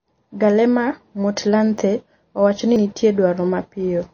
Kgalema Motlanthe owacho ni nitie dwaro mapiyo